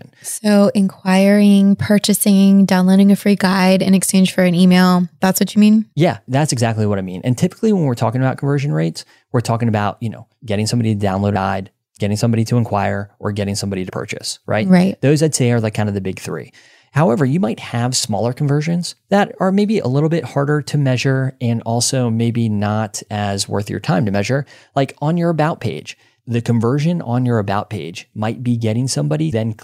So, inquiring, purchasing, downloading a free guide in exchange for an email, that's what you mean? Yeah, that's exactly what I mean. And typically when we're talking about conversion rates, we're talking about, you know, getting somebody to download a guide, getting somebody to inquire or getting somebody to purchase, right? Right. Those I'd say are like kind of the big 3. However, you might have smaller conversions that are maybe a little bit harder to measure and also maybe not as worth your time to measure, like on your about page the conversion on your about page might be getting somebody then